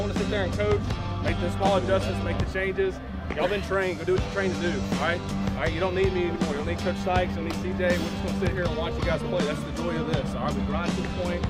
want to sit there and coach, make the small adjustments, make the changes. Y'all been trained. Go do what you're trained to do. All right. All right. You don't need me anymore. You don't need Coach Sykes. You don't need CJ. We're just gonna sit here and watch you guys play. That's the joy of this. All right. We grind to the point.